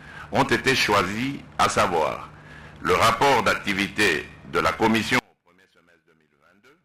ont été choisis, à savoir le rapport d'activité de la Commission au premier semestre 2022,